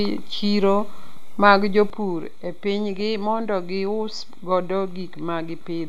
chiro mag jopur e pinygi mondo gius godo gik ma gipidho.